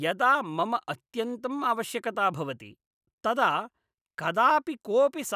यदा मम अत्यन्तं आवश्यकता भवति तदा कदापि कोऽपि